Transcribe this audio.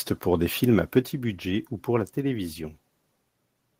pour des films à petits budgets ou pour la télévision.